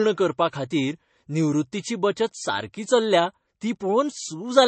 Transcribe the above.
करपा खातीर निवृत्तीची बचत सारकी चल्ल्या ती पळोवन सू जालें